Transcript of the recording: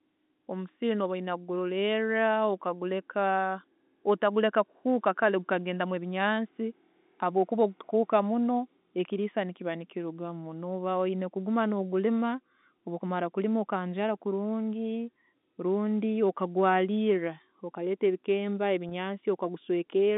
omusiri nooba oyine kugurolerra, otagureka kuhuuka kare gukagendamu ebinyaansi habwookuba obu gukuhuuka muno ekiriisa nikiba nikirugamu. Nooba oyine kuguma nogurima, obu okumara kurima okanjara kurungi, rundi okagwarirra, okareeta ebikemba, ebinyansi okaguswekeerra